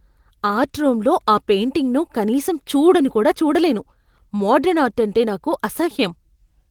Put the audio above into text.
Art రూమ్లో ఆ పెయింటింగ్ను కనీసం చూడను కూడా చూడలేను, మోడరన్ ఆర్ట్ అంటే నాకు అసహ్యం.